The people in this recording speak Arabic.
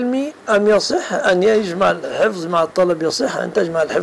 العلم أم يصح أن يجمع الحفظ مع الطلب يصح أن تجمع الحفظ